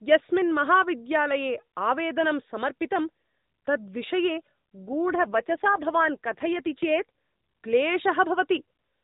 यस्मिन् महाविद्यालये आवेदनं समर्पितं तद्विषये गूढवचसा भवान् कथयति चेत् क्लेशः भवति।